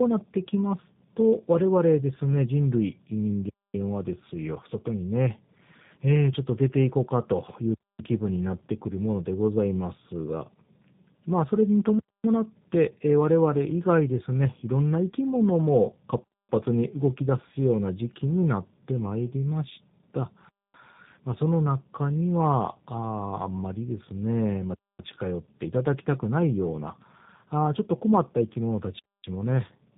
うなってきますと、我々ですね、人類、人間はですよ、外にね、えー、ちょっと出ていこうかという気分になってくるものでございますが、まあ、それに伴って、えー、我々以外ですね、いろんな生き物も活発に動き出すような時期になってまいりました。まあ、その中には、ああんまりですね、まあ、近寄っていただきたくないような、あちょっと困った生き物たちもね、